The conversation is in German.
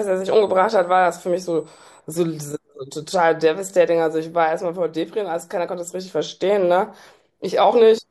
er sich umgebracht hat, war das für mich so, so, so so total devastating. Also ich war erstmal voll Depri und alles, keiner konnte das richtig verstehen, ne? Ich auch nicht.